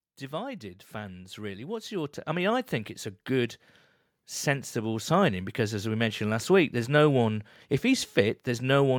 divided fans. Really, what's your? T- I mean, I think it's a good sensible signing because, as we mentioned last week, there's no one. If he's fit, there's no one